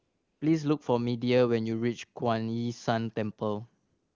please look for Media when you reach Kuan Yin San Temple